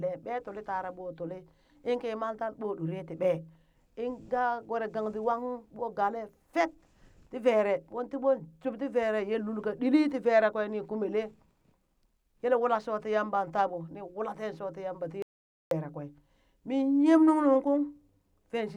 ɓee tuli tara ɓo tuli in ki maltal ɓo ɗore ti ɓee, in gaa were gandi wanghung ɓo gale fek ti vere ɓon ti ɓon jub ti vere, ye lul ka ɗili ti vere kwe ni kumele yele wula shoti yamba taa ɓo ni wula teen shoti yamba tiye vere kwe, min nyem nung nungkung veen shi